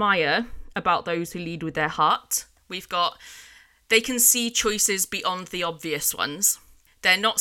admire about those who lead with their heart, we've got they can see choices beyond the obvious ones. They're not